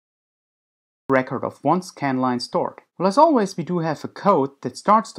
record of one scan line stored? Well, as always, we do have a code that starts the